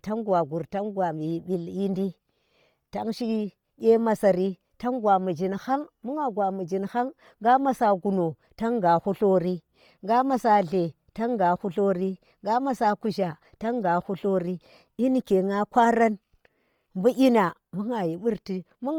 tang gwa gur tung gwa yindi tanshi kye ma sari tag gwa muzhin hang mbunga gwa muzhin hang nga masa guno tan gha htlori, nga masa hle tang gha htlori nga ma sa kumza tang gha htlori kyi nike nga kwaran bu nyi na bu ghayi burti, bu